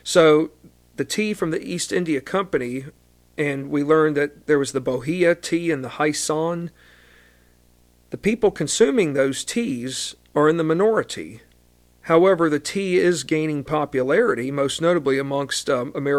So the tea from the East India Company and we learned that there was the bohea tea and the Hyson. The people consuming those teas are in the minority. However, the tea is gaining popularity, most notably amongst um,